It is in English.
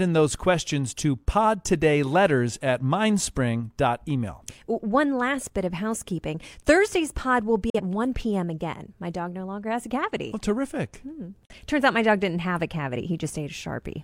in those questions to podtodayletters at mindspring.email. One last bit of housekeeping. Thursday's pod will be 1 p.m. again. My dog no longer has a cavity. Oh, terrific. Hmm. Turns out my dog didn't have a cavity. He just ate a Sharpie.